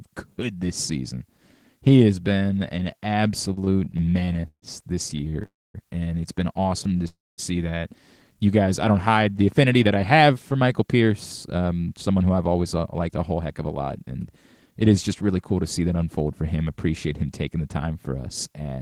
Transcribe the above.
good this season? he has been an absolute menace this year, and it's been awesome to see that. You guys, I don't hide the affinity that I have for Michael Pierce, um, someone who I've always uh, liked a whole heck of a lot, and it is just really cool to see that unfold for him. Appreciate him taking the time for us as